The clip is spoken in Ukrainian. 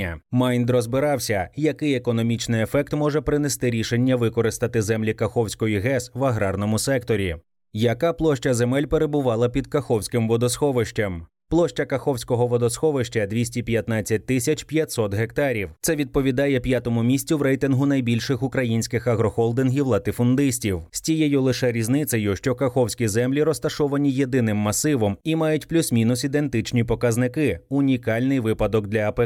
Майнд розбирався, який економічний ефект може принести рішення використати землі Каховської ГЕС в аграрному секторі. Яка площа земель перебувала під Каховським водосховищем? Площа Каховського водосховища 215 тисяч 500 гектарів. Це відповідає п'ятому місцю в рейтингу найбільших українських агрохолдингів латифундистів з тією лише різницею, що каховські землі розташовані єдиним масивом і мають плюс-мінус ідентичні показники унікальний випадок для АПК